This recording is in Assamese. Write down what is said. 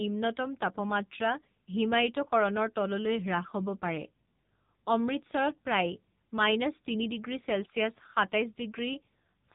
নিম্নতম তাপমাত্ৰা হিমায়িতকৰণৰ তললৈ হ্ৰাস হ'ব পাৰে, অমৃতসৰত প্ৰায় মাইনাছ তিনি ডিগ্ৰী চেলছিয়াছ সাতাইছ ডিগ্ৰী